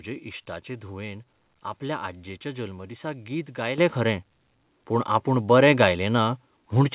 म्हज्या इश्टाचे धुवेन आपल्या आज्जेच्या जल्मदिसाक गीत गायलें खरें, पूण आपूण बरें गायलें ना म्हूण